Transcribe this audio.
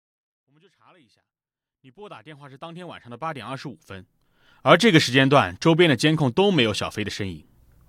我们就查了一下，你拨打电话是当天晚上的八点二十五分，而这个时间段周边的监控都没有小飞的身影。